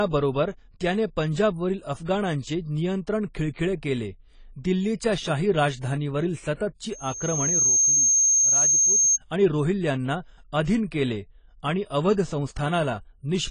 बरोबर त्याने पंजाबवरील अफगाणांचे नियंत्रण खिळखिळे केले, दिल्लीच्या शाही राजधानीवरील सततची आक्रमणे रोखली, राजपुत आणि रोहिल्ल्यांना अधीन केले आणि अवध संस्थानाला